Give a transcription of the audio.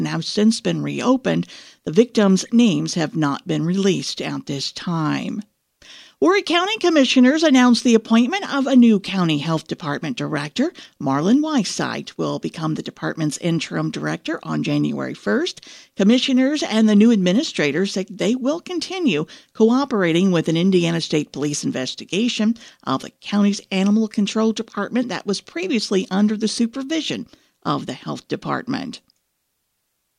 and have since been reopened. The victims' names have not been released at this time. Horry County Commissioners announced the appointment of a new County Health Department Director. Marlon Weissite will become the department's interim director on January 1st. Commissioners and the new administrator said they will continue cooperating with an Indiana State Police investigation of the county's Animal Control Department that was previously under the supervision of the Health Department.